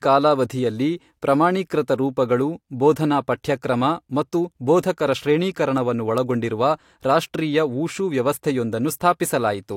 ಕಾಲಾವಧಿಯಲ್ಲಿ, ಪ್ರಮಾಣೀಕೃತ ರೂಪಗಳು, ಬೋಧನಾ ಪಠ್ಯಕ್ರಮ ಮತ್ತು ಬೋಧಕರ ಶ್ರೇಣೀಕರಣವನ್ನು ಒಳಗೊಂಡಿರುವ ರಾಷ್ಟ್ರೀಯ ವೂಶೂ ವ್ಯವಸ್ಥೆಯೊಂದನ್ನು ಸ್ಥಾಪಿಸಲಾಯಿತು.